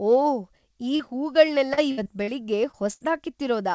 ಓಹ್! ಈ ಹೂಗಳ್ನೆಲ್ಲ ಇವತ್ತ್ ಬೆಳಗ್ಗೆ ಹೊಸ್ದಾಗ್ ಕಿತ್ತಿರೋದಾ?